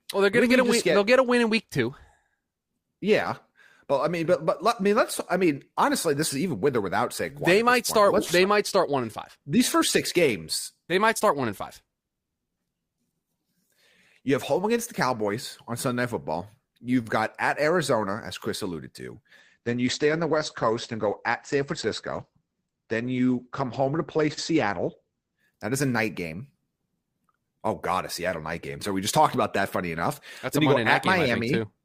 Well, they're gonna get a win. Get, they'll get a win in week two. Yeah, but I mean, but but let I me mean, let's. I mean, honestly, this is even with or without Saquon. They might start. Let's they start. might start one and five. These first six games, they might start one and five. You have home against the Cowboys on Sunday Night Football. You've got at Arizona, as Chris alluded to. Then you stay on the West Coast and go at San Francisco. Then you come home to play Seattle. That is a night game. Oh God, a Seattle night game. So we just talked about that. Funny enough, That's then you go at game, Miami.